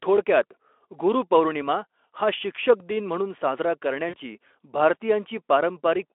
थोडक्यात, गुरुपौर्णिमा हा शिक्षक दिन म्हणून साजरा करण्याची भारतीयांची पारंपारिक